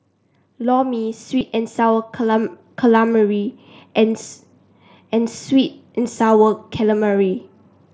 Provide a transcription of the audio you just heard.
Lor Mee sweet and sour calamari and and sweet and sour calamari